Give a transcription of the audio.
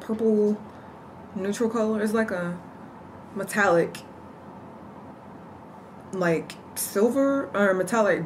purple neutral color. It's like a metallic, like silver or metallic